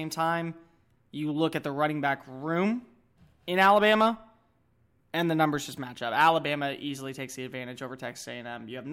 time, you look at the running back room in Alabama, and the numbers just match up. Alabama easily takes the advantage over Texas A&M. You have